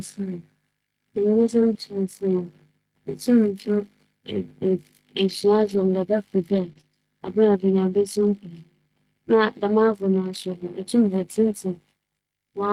etwa wo. Na mbrɛ wosi wotwitwa na akansi a ͻwͻ dɛm agor no mu ntsi, ͻma m'enyi gye "ludo" agor ho papaapa. Iyi nye siantsir ntsi